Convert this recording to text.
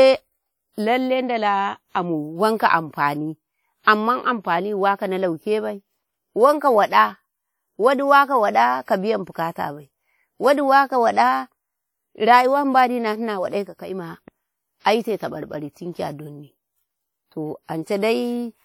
lalle Ndala amu wanka amfani, amma amfani wakan lokebai, wanka waɗa, waɗi waka waɗa kabayan bukatabai, waɗi waka waɗi rayuwama mbadi na Nnina waɗai ka kakai, ma aite tabar-bartinki adoni, to ance dai